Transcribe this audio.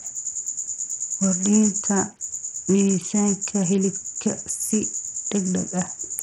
????kordhinta miisaanka hilibka si degdeg ah.